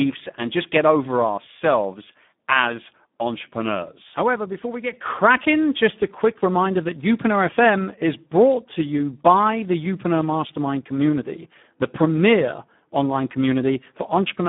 and just get over ourselves as entrepreneurs. However, before we get cracking, just a quick reminder that Upreneur FM is brought to you by the Upreneur Mastermind community, the premier online community for entrepreneurs